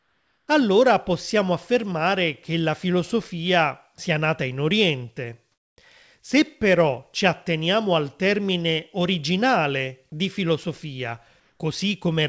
allora possiamo affermare che la filosofia sia nata in Oriente. Se però ci atteniamo al termine originale di filosofia, così come era